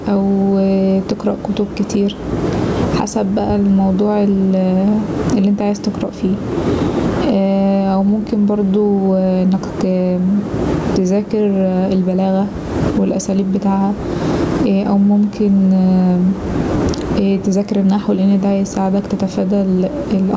أو تقرأ كتب كتيرحسب بقى الموضوع اللي انت عايز تقرأ فيه أو ممكن برضو انك تذاكر البلاغة والأساليب بتاعها أو ممكن تذاكر النحو لأن ده هيساعدك تتفادى